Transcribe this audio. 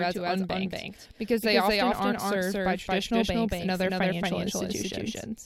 to as unbanked because they often aren't served by traditional banks and other financial institutions.